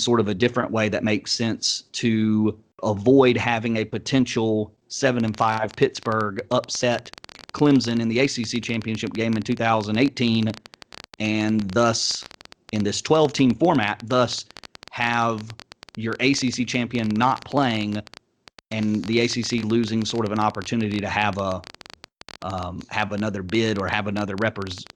sort of a different way that makes sense to avoid having a potential seven and five Pittsburgh upset Clemson in the ACC championship game in 2018, and thus in this 12 team format, thus have your ACC champion not playing and the ACC losing sort of an opportunity to have a um, have another bid or have another